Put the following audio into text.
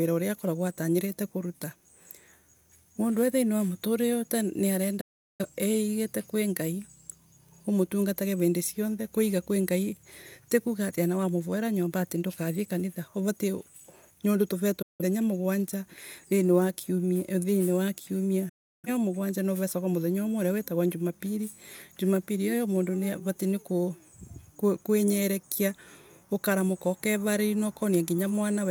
wira uria akoragwa atonyirite kuruta. Mundu e thiini wa muturire wonthe niarenda e igite kwi Ngai ;tikuga ati anawanuvare nyomba ati ndukathie ati ndukathie kanitha. Tuvetwei mithenya mugwanja thiini wa kiumia thiini wa kumia. iyo mugwanja nuvecagwa muthenya umwe uria witagwa Jumapili. Jumapili iyo mundu niavatie kwinyerekia ukaramuka ukevariria na ukonia nginya mwana